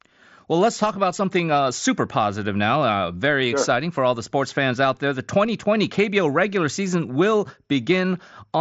Well, let's talk about something uh, super positive now. Uh, very sure. exciting for all the sports fans out there. The 2020 KBO regular season will begin